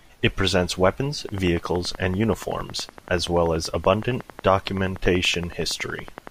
It presents weapons, vehicles and uniforms, as well as abundant documentation history.